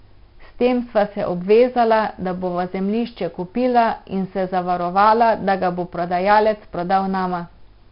S tem sva se obvezala, da bova zemljišče kupila, in se zavarovala, da ga bo prodajalec prodal nama.